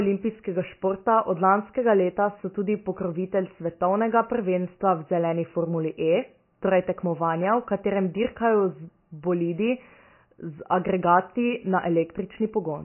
paraolimpijskega športa, od lanskega leta so tudi pokrovitelj svetovnega prvenstva v zeleni formuli E, torej tekmovanja, v katerem dirkajo z bolidi z agregati na električni pogon.